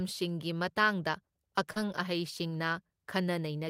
ꯍꯧꯔꯛꯐꯝꯁꯤꯡꯒꯤ ꯃꯇꯥꯡꯗ ꯑꯈꯪ ꯑꯍꯩꯁꯤꯡꯅ ꯈꯟꯅ